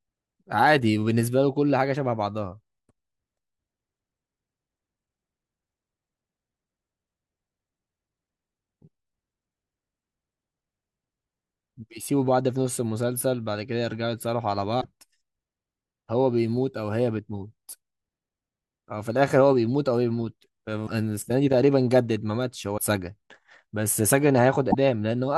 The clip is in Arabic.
عادي وبالنسبه له كل حاجه شبه بعضها بيسيبوا بعض في نص المسلسل بعد كده يرجعوا يتصالحوا على بعض هو بيموت او هي بتموت او في الاخر هو بيموت او هي بتموت أم- السنه دي تقريبا جدد ما ماتش هو اتسجن بس سجن هياخد اعدام لانه